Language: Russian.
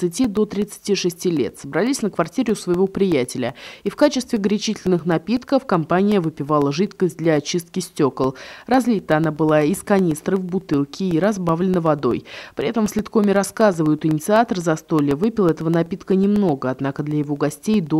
20 до 36 лет собрались на квартире у своего приятеля. И в качестве горячительных напитков компания выпивала жидкость для очистки стекол. Разлита она была из канистры в бутылки и разбавлена водой. При этом в следкоме рассказывают, инициатор застолья выпил этого напитка немного, однако для его гостей